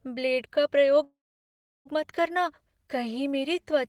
Blade का प्रयोग मत करना। कहीं मेरी त्वचा